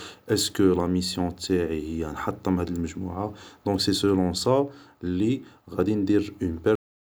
ايسكو لا ميسيون تاعي هي نحطم هاد المجموعة, دونك سي سلون صا لي غادي ندير اون بارصوناليتي